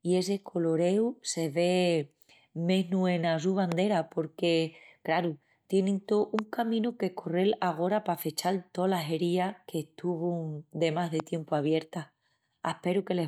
i essi coloreu se ve mesnu ena su bandera porque, craru, tienin tó un caminu que correl agora pa fechal tolas herías que estuvun demás de tiempu abiertas. Asperu que les